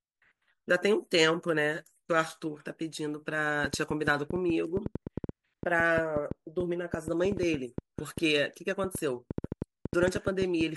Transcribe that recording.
Já tem um tempo, né, que o Arthur tá pedindo pra, tinha combinado comigo, pra dormir na casa da mãe dele. Porque, o que que aconteceu? Durante a pandemia, ele